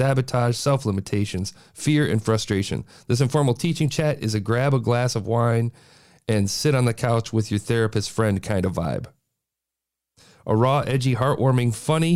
sabotage, self limitations, fear, and frustration. This informal teaching chat is a grab a glass of wine and sit on the couch with your therapist friend kind of vibe. A raw, edgy, heartwarming, funny,